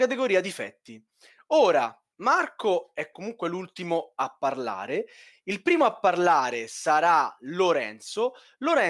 categoria difetti. Ora, Marco è comunque l'ultimo a parlare. Il primo a parlare sarà Lorenzo. Lorenzo